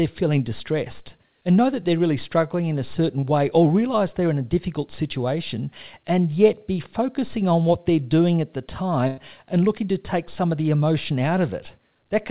feeling distressed, and know that they're really struggling in a certain way or realize they're in a difficult situation and yet be focusing on what they're doing at the time and looking to take some of the emotion out of it. That